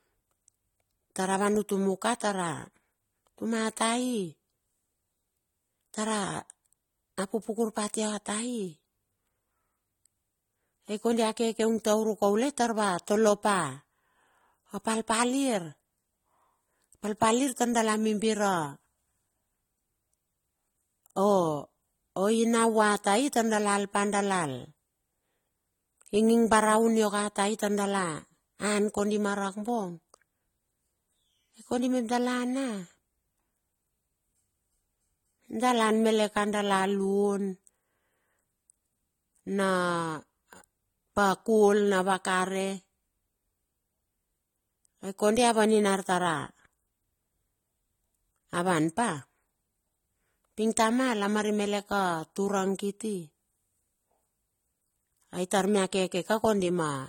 Tara van utumaka ta ra utuma tai. tara apupukur pa tia tai. Ai kondi a kekeung tauru kaule taur va tolopa, a palpalir. palpalir tar dala mimbir a o oina vatai ta dala alpa dala al, inging baraun ioka tai tar dala an kodi ma rakbong. Kondi mep dala a? Dala an melet ka dala hun, na pakul. na vakare. Aikondi a vaninara tar a van pa, ping tamal a mari malet ka a turang kiti. Aitar mia kekeka kondi ma